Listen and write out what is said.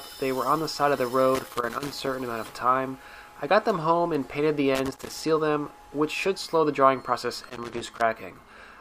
they were on the side of the road for an uncertain amount of time. I got them home and painted the ends to seal them, which should slow the drying process and reduce cracking.